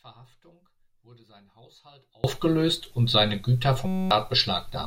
aufgelöst und seine Güter vom Staat beschlagnahmt.